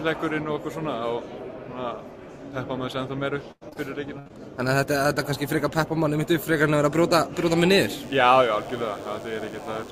í leikurinn og okkur svona og peppa maður sem það meir upp fyrir leikina. Þannig að þetta, þetta kannski frekar peppa manni mitt upp frekar en að vera að brjóta, brjóta mig niður? Já, já, algjörlega. Það er ekki, það er svo